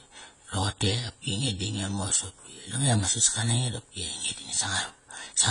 Roqote e, qopki nge di nge mos opki. Langatk i ama saska nange da opki ainge di ngi sangar, ngik